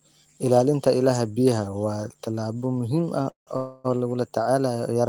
Ilaalinta ilaha biyaha waa tallaabo muhiim ah oo lagula tacaalayo